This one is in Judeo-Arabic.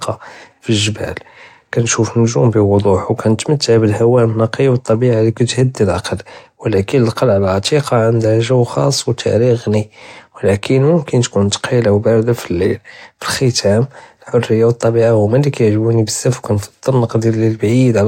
פג'בל כנשוף אלנג'ום בבודוח וכנמתע בלהווא אלנקי ואלטביעה אללי כתהדי אלעקל. ולקין אלקלעה אלעתיקה ענדה ג'ו חאס ותאריח ג'ני, ולקין מוכנ תכון ת'קילה וברת פי אללייל. פלקתאם, אלהריה ואלטביעה הומא אללי כיעג'בוני בזאף וכנפעל נקדי אללייל בעיד עלא